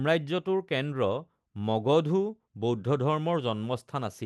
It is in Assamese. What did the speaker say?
সাম্ৰাজ্যটোৰ কেন্দ্ৰ, মগধও বৌদ্ধ ধৰ্মৰ জন্মস্থান